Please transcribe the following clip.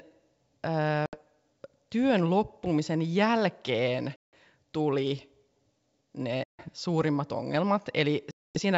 työn loppumisen jälkeen tuli ne suurimmat ongelmat. Eli siinä